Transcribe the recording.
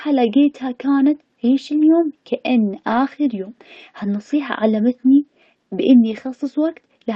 لقيتها هي, عيش اليوم كأنه آخر يوم, هالنصيحة علمتني بإني أخصص وقت